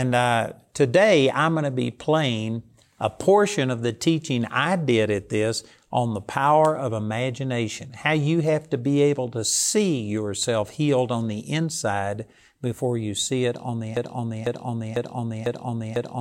uh, today I'm going to be playing a portion of the teaching I did at this on the power of imagination, how you have to be able to see yourself healed on the inside before you see it on the